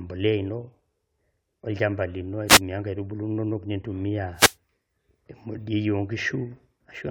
empolea ino, olchamba lino aitumia nkaitubulu nonok, nintumia emodioi onkishu, ashu